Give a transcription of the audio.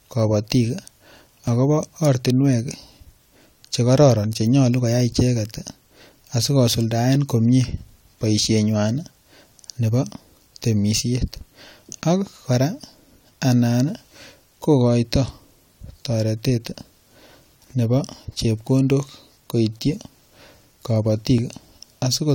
kabatik agobo ortinwek Che kororon Che nyolu koyai icheget asi kosuldaen komie boisienywa nebo temisiet ak kora anan kogoitoi toretet nebo chepkondok koityi kabatik asi